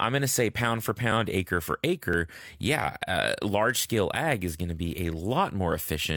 I'm going to say pound for pound, acre for acre. Yeah, uh, large scale ag is going to be a lot more efficient